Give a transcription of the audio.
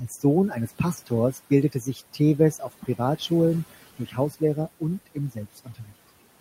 Als Sohn eines Pastors bildete sich Tewes auf Privatschulen, durch Hauslehrer und im Selbstunterricht.